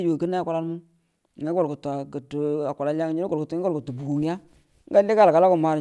yaiju gakənnai akulalmu nga gol gutua-gutu-gutu akulya ngə jurudo gol gutu nga gutu bugu nya ngalle gal galagu mar